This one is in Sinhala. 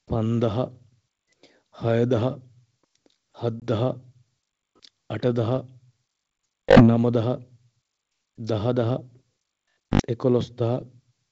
පන්දහ, හයදහ, හත්දහ, අටදහ නමදහ, දහදහ එකොළොස් දහ,